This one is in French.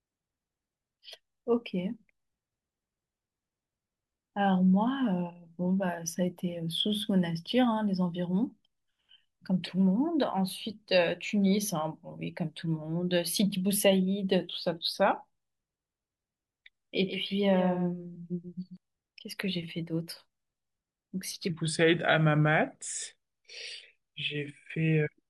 Ok. Alors, moi, euh, bon, bah, ça a été euh, sous Monastir, hein, les environs. comme tout le monde. Ensuite, euh, Tunis, hein, bon, oui, comme tout le monde. Sidi Bou Saïd, tout ça, tout ça. Et puis, euh, qu'est-ce que j'ai fait d'autre? Donc, Sidi Bou Saïd, Hammamet. J'ai fait.